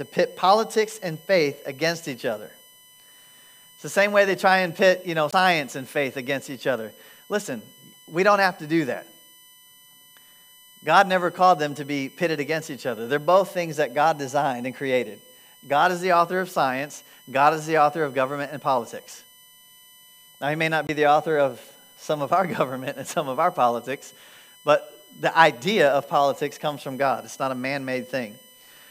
pit politics and faith against each other. It's the same way they try and pit, you know, science and faith against each other. Listen, we don't have to do that. God never called them to be pitted against each other. They're both things that God designed and created. God is the author of science, God is the author of government and politics. Now, He may not be the author of some of our government and some of our politics, but the idea of politics comes from God. It's not a man made thing.